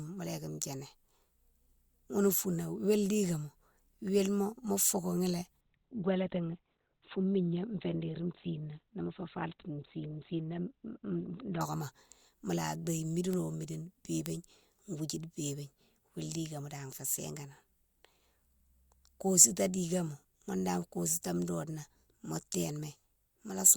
mola yike djini, ghounne foune nan wille dikéma, willa mo fokoni lé, gouihétini fou migna fé déri sine nan, ni mo fé falti sine, sina dokémo, mola déye midi wo midi bibigne, gouidjite bibigne, wille dikema fé singanan. Kosité dikema ghounne dane kosita ndona, mo témi, mola